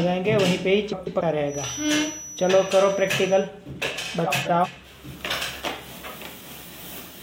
लगाएंगे वहीं पे ही चिपकता रहेगा चलो करो प्रैक्टिकल बताओ